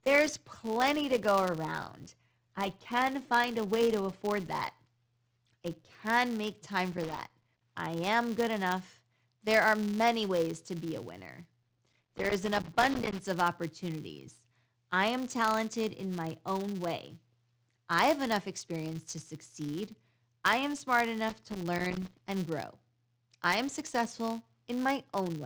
There's plenty to go around. I can find a way to afford that. I can make time for that. I am good enough. There are many ways to be a winner. There is an abundance of opportunities. I am talented in my own way. I have enough experience to succeed. I am smart enough to learn and grow. I am successful in my own